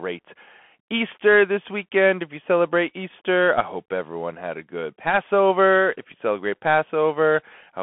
great Easter this weekend. If you celebrate Easter, I hope everyone had a good Passover. If you celebrate Passover, I